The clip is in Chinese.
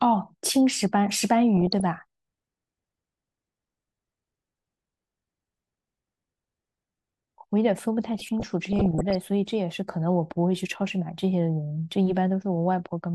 哦，青石斑石斑鱼对吧？我有点分不太清楚这些鱼类，所以这也是可能我不会去超市买这些的原因。这一般都是我外婆跟